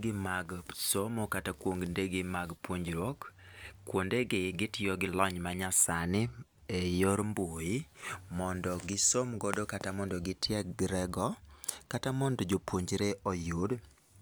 gi mag somo kata kuonde gi mag puonjruok. Kuonde gi gitiyo gi lony manyasani e yor mbui, mondo gisom godo kata mondo gitiegre go kata mondo jopuonjre oyud